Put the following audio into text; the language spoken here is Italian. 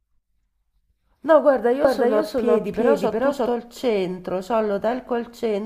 No, guarda, io sono a piedi, però so tutto il centro, so Lodalco al